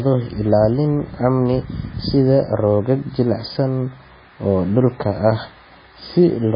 ilaalin amni sida roogaag jilicsan oo lagu goglo dhulka si